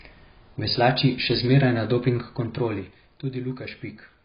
Veslači še zmeraj na doping kontroli, tudi Luka Špik.